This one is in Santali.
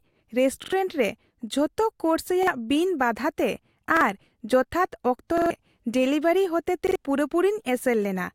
ᱨᱮᱥᱴᱩᱨᱮᱱᱴ ᱨᱮ ᱡᱷᱚᱛᱚ ᱠᱳᱨᱥ ᱨᱮᱭᱟᱜ ᱵᱤᱱ ᱵᱟᱫᱷᱟᱛᱮ ᱟᱨ ᱡᱚᱛᱷᱟᱛ ᱚᱠᱛᱚ ᱨᱮ ᱰᱮᱞᱤᱵᱷᱟᱨᱤ ᱦᱚᱛᱮᱛᱮ ᱯᱩᱨᱟᱹᱯᱩᱨᱤᱧ ᱮᱥᱮᱨ ᱞᱮᱱᱟ;